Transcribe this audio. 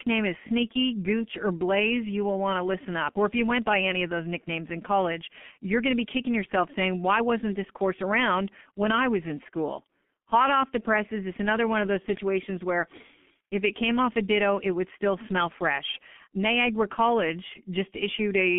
nickname is Sneaky, Gooch, or Blaze, you will want to listen up. Or if you went by any of those nicknames in college, you're going to be kicking yourself saying, why wasn't this course around when I was in school? Hot off the presses is another one of those situations where if it came off a ditto, it would still smell fresh. Niagara College just issued a